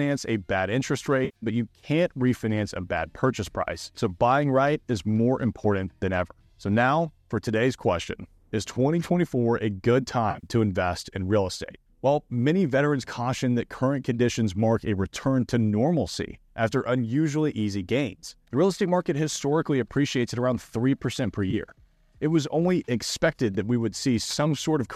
a bad interest rate, but you can't refinance a bad purchase price. So buying right is more important than ever. So now for today's question Is 2024 a good time to invest in real estate? Well, many veterans caution that current conditions mark a return to normalcy after unusually easy gains. The real estate market historically appreciates at around 3% per year. It was only expected that we would see some sort of